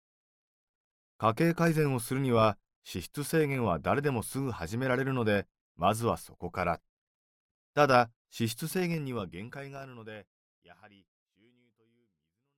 家計改善をするには、支出制限は誰でもすぐ始められるので、まずはそこから。ただ、支出制限には限界があるので、やはり収入という水の